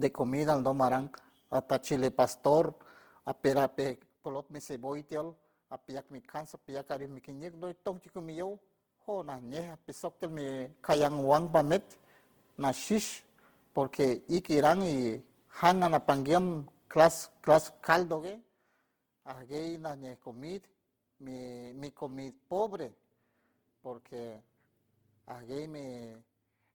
De comida aldon maran atar shile pastor aperaj pejej color meceboyiat apiyak micans apiyak carien mikiñej tonjo tok miyel jow najñe apisot toldmi cayan meawuand be nashish porque ikiran jan anapanguier clas caldo que aguey añej cane comide mi comid pobre porque aguey mii,